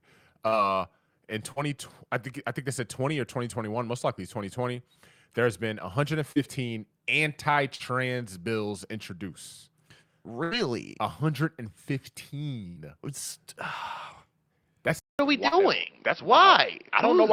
Uh, in 20, I think I think they said 20 or 2021, most likely 2020. There's been 115 anti-trans bills introduced. Really? 115. It's, that's what are we wild. doing? That's why. I don't know why people